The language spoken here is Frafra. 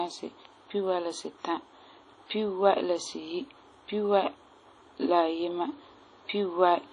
piwai la sitã, piwai la siyi, piwai la ayima, piwai,